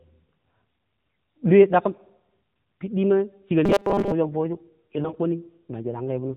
Duyoi ɗaƙam piɗɗi maa shikaano sheƙƙurunon tuƙu shombooju, eleƙuni manjo tamgƙo ivuno